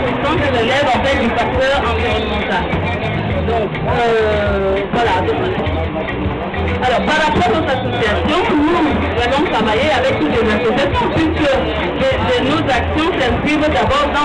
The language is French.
20% élèves en fait du facteur environnemental. Donc, euh, voilà. Alors, par rapport aux associations, nous, nous allons travailler avec toutes les associations puisque nos actions s'inscrivent d'abord dans